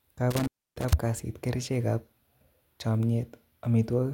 Kakonde kasit kerichekap chomyet omotwokik